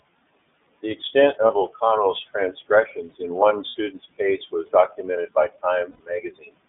The extent of O'Connell's transgressions in one student's case was documented by "Time" magazine.